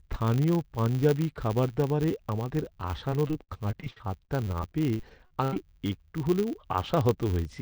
স্থানীয় পাঞ্জাবী খাবারদাবারে আমাদের আশানুরূপ খাঁটি স্বাদটা না পেয়ে আমি একটু হলেও আশাহত হয়েছি।